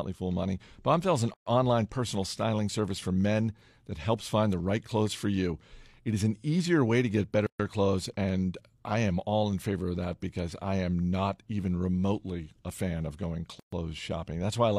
Motley Fool Money. Bombfell is an online personal styling service for men that helps find the right clothes for you. It is an easier way to get better clothes, and I am all in favor of that because I am not even remotely a fan of going clothes shopping. That's why I